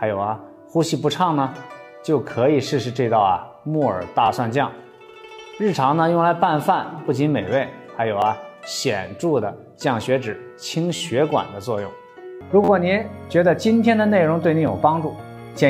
还有啊呼吸不畅呢，就可以试试这道啊木耳大蒜酱。日常呢用来拌饭，不仅美味，还有啊显著的降血脂、清血管的作用。如果您觉得今天的内容对您有帮助，建